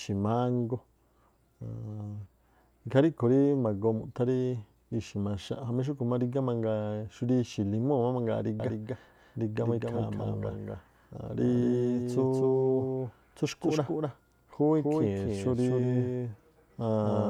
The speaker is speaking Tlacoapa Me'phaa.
ixi̱ mángú aann- ikhaa ríꞌkhu̱ rí ma̱goo mu̱ꞌthá rí ixi̱ maxaꞌ. Jamí xúꞌkhu̱̱ má rígá mangaa xúrí ixi̱ limúu̱ má mangaa rígá, rígá má ikhaa mangaa aann- ríí tsúú tsú xkúꞌ rá júwé ikhii̱n xúríí aann-